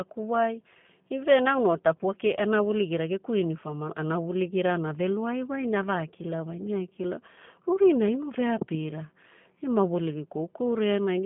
ekeakuwai. Even au no tapua keia ana vuligira geku uniform ana vuligira na aveluaiwai ne avakilaawai ne ia ekilawai, rorinai ono veapira ema vuligi koukouria enai.